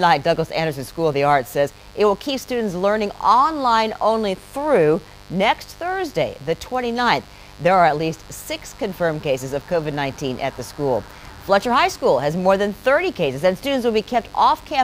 tonight, Douglas Anderson School of the Arts says it will keep students learning online only through next Thursday, the 29th. There are at least six confirmed cases of COVID-19 at the school. Fletcher High School has more than 30 cases, and students will be kept off campus